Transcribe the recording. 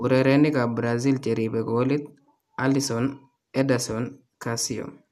Urerenikab Brazil cheribee koolit : Alisson , Ederson ,Cassio